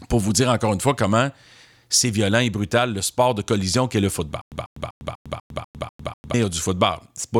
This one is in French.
Pour vous dire encore une fois comment c'est violent et brutal le sport de collision qu'est le football. l'avenir du football. Ce n'est pas